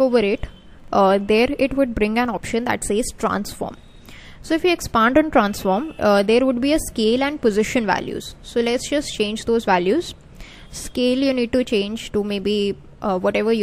over it uh, there it would bring an option that says transform so if you expand on transform uh, there would be a scale and position values so let's just change those values scale you need to change to maybe uh, whatever you